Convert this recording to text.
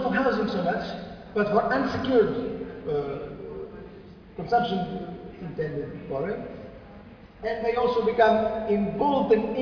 for housing so much, but for unsecured uh, consumption intended borrowing. And they also become involved and